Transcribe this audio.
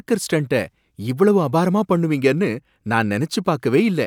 Parker stunt இவ்வளவு அபாரமா பண்ணுவீங்கன்னு நான் நெனச்சு பாக்கவே இல்ல!